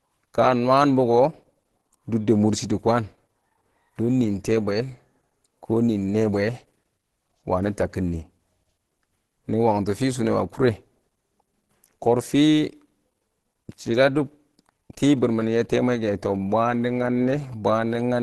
ka a nwaan bʊ kɔ, dʊbdɛ mʊr shɪ dɪ kwaan, dɔn nɪɪn tɛɛbwɛ dɪ nɪɪn nɛɛbwɛ wangɪn tabkɪn nɪ. Nɪ wangtɔ fɪshʊ nɛ a kʊrɛ. Kɔrfɪ shɪdɔ a dʊm tibir mɪn yɛ tɛɛmwɛ kɛ, bwaan dɪ ngannɛ dɪ nganne